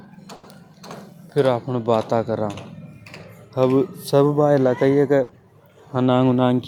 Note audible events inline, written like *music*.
*noise* सब भायला अनंग उनंग